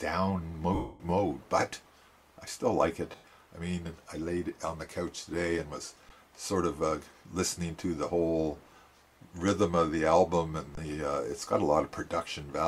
down mo mode, but I still like it. I mean, I laid on the couch today and was sort of uh, listening to the whole rhythm of the album, and the uh, it's got a lot of production